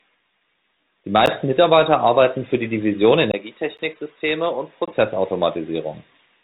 Die meisten Mitarbeiter arbeiten für die Division Energietechnik-Systeme und Prozessautomatisierung.